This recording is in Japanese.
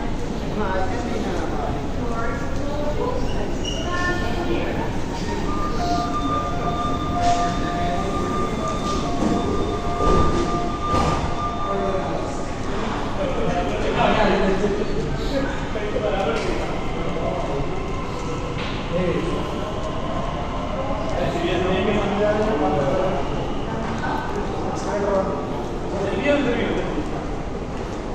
Hey.